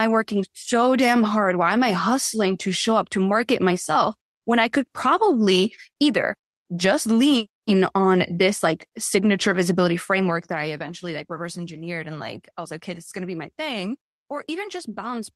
I working so damn hard? Why am I hustling to show up to market myself when I could probably either just lean on this like signature visibility framework that I eventually like reverse engineered and like I was like, okay, this is going to be my thing, or even just balance